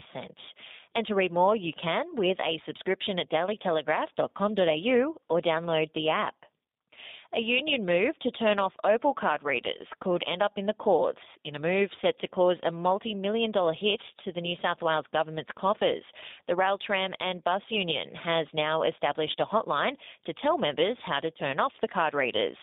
And to read more, you can with a subscription at dailytelegraph.com.au or download the app. A union move to turn off Opal card readers could end up in the courts in a move set to cause a multi million dollar hit to the New South Wales government's coffers. The Rail, Tram and Bus Union has now established a hotline to tell members how to turn off the card readers.